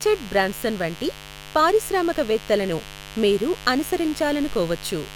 Richard Branson వంటి పారిశ్రామికవేత్తలను మీరు అనుసరించాలనుకోవచ్చు.